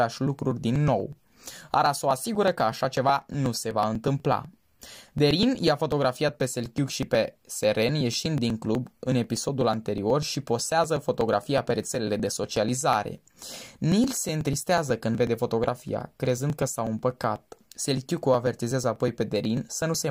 lucruri din nou. Aras o asigură că așa ceva nu se va întâmpla. Derin i-a fotografiat pe Selchiuc și pe Seren ieșind din club în episodul anterior și posează fotografia pe rețelele de socializare. Nil se întristează când vede fotografia, crezând că s-au împăcat. Selchiuc o avertizează apoi pe Derin să nu se